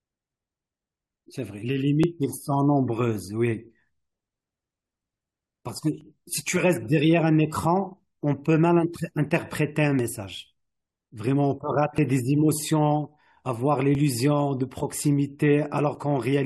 c'est vrai. Les limites, elles sont nombreuses, oui. Parce que si tu restes derrière un écran, on peut mal intré- interpréter un message. Vraiment, on peut rater des émotions, avoir l'illusion de proximité, alors qu'en réali-